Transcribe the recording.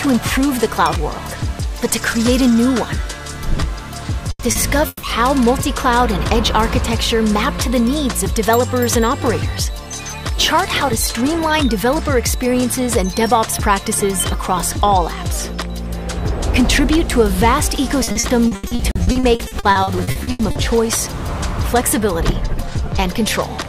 to improve the cloud world, but to create a new one. Discover how multi-cloud and edge architecture map to the needs of developers and operators chart how to streamline developer experiences and DevOps practices across all apps. Contribute to a vast ecosystem ready to remake the cloud with freedom of choice, flexibility, and control.